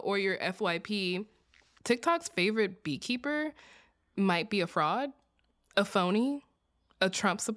or your FYP, TikTok's favorite beekeeper might be a fraud, a phony, a Trump